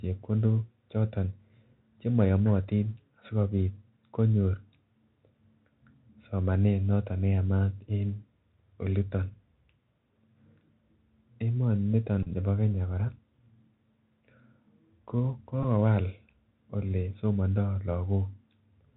chepkondok choton chemayomotin sikobit konyor somanet noton neyamat en oliton emoniton nebo Kenya kora ko kokowal olesomandoi lakok